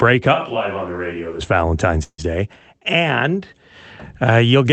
break up live on the radio this Valentine's Day and. Uh, you'll